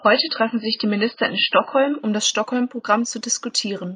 Heute treffen sich die Minister in Stockholm, um das Stockholm-Programm zu diskutieren.